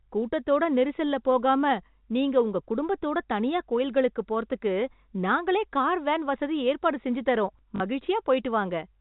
கூட்டத்தோட நெரிசல்ல போகாம, நீங்க உங்க குடும்பத்தோட தனியா கோயில்களுக்கு போறதுக்கு, நாங்களே கார், வேன் வசதி ஏற்பாடு செஞ்சு தர்றோம்... மகிழ்ச்சியா போய்ட்டு வாங்க.